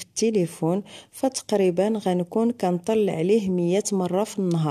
فالتلفون فتقريبا غنكون كنطل عليه مية مرة فالنهار